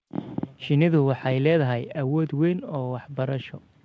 Shinnidu waxay leedahay awood weyn oo waxbarasho.